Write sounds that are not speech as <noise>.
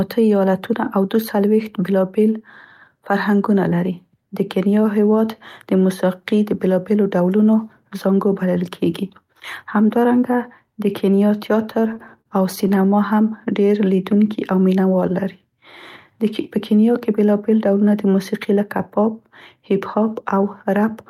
اته ایالتونه او دوڅلویښت بیلابیل فرهنګونه لري. د کینیا هیواد د موسیقي د بیلابیلو ډولونو زانګو بلل کیږي. همدارنګه د کینیا تیاتر او سینما هم ډیر لیدونکي او مینه وال لري. <hesitation> په کینیا کې بیلابیل ډولونه د موسیقي لکه پاپ، هیپ هاپ او رپ